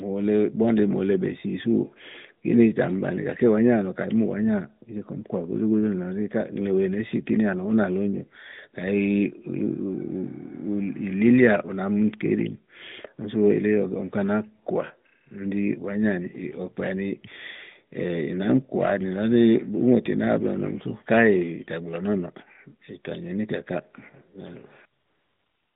úni ɖi mòole bèe si súù kíni ì tà mi bàni gàké wàá nyà àlɔ kayi ìí mu wàá nyà ùú je kɔɔ̀m koà gódó gódó nìlɔ ɖí ni ùŋle nèé si kíni ámi ì únà lèe úni nyo kàyi ì lílíà, ù nà mi kó íɖi mi úni sú elí ɛɖí ɔmi ká nàáa kòà úni ɖí wàányà àni ɔ̀kpɛ àni ì nàáa mì kòà nìlɔ ɖí ni ùŋòti nàáa blèe ɔnɔmi sú káèè ì tà gblɔ̀ nɔ́ɔ̀nɔ ìtà nyu níìkà káà.